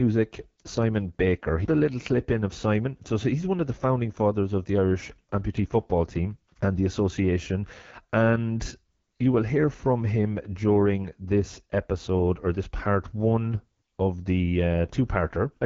music, Simon Baker. He had a little clip in of Simon. So, so, he's one of the founding fathers of the Irish amputee football team and the association. And you will hear from him during this episode or this part one of the uh, two parter. I